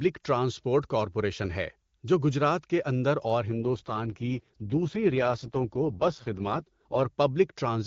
transport corporation ہے جو گجرات کے اندر اور ہندوستان کی دوسری ریاستوں کو بس خدمات اور پبلک ٹرانزٹ